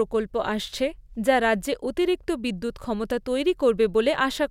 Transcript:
প্রকল্প আসছে যা রাজ্যে অতিরিক্ত বিদ্যুৎ ক্ষমতা তৈরি করবে বলে আশা